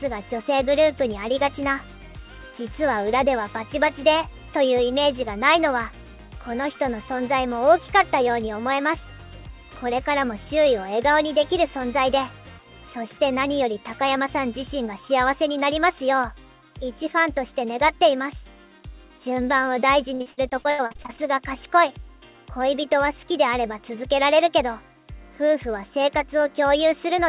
が女性グループにありがちな実は裏ではバチバチでというイメージがないのはこの人の存在も大きかったように思えますこれからも周囲を笑顔にできる存在でそして何より高山さん自身が幸せになりますよう一ファンとして願っています順番を大事にするところはさすが賢い恋人は好きであれば続けられるけど夫婦は生活を共有するの